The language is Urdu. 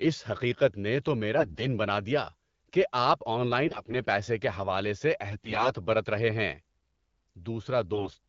اس حقیقت نے تو میرا دن بنا دیا کہ آپ آن لائن اپنے پیسے کے حوالے سے احتیاط برت رہے ہیں۔ (دوسرا دوست)